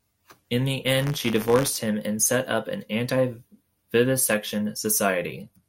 In the end, she divorced him and set up an anti-vivisection society.